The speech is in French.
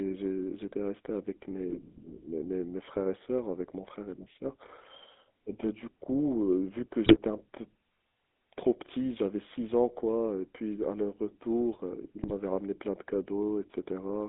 j'ai- j'étais resté avec mes, mes, mes mes frères et sœurs, avec mon frère et ma sœur. Et ben du coup, euh, vu que j'étais un peu trop petit, j'avais 6 ans, quoi, et puis à leur retour, euh, ils m'avaient ramené plein de cadeaux, etc.